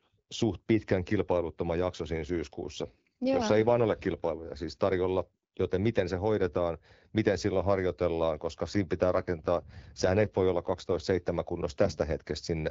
suht pitkän kilpailuttoman jakso siinä syyskuussa, Joo. jossa ei vaan ole kilpailuja. Siis tarjolla joten miten se hoidetaan, miten silloin harjoitellaan, koska siinä pitää rakentaa, sehän et voi olla 12.7. kunnossa tästä hetkestä sinne